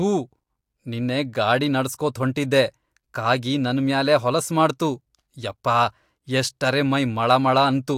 ಥೂ ನಿನ್ನೆ ಗಾಡಿ ನಡಸ್ಕೋತ್ ಹೊಂಟಿದ್ದೆ ಕಾಗಿ ನನ್ ಮ್ಯಾಲೇ ಹೊಲಸ್ ಮಾಡ್ತು ಯಪ್ಪಾ ಎಷ್ಟರೆ ಮೈ ಮಳಮಳ ಅಂತು.